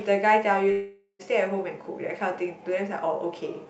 the guy tell you stay at home and cook that kind of thing to them is like oh okay